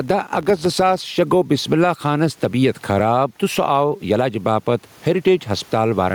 سداہ اَگست زٕساس شے گو بِسمِللہ خانس طبیت خراب تہٕ سُہ آو یلاجہِ باپت ہیٚرِٹیج ہسپَتال،